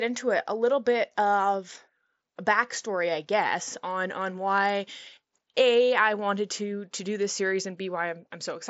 into it, a little bit of backstory, I guess, on on why a i wanted to to do this series and b why i'm, I'm so excited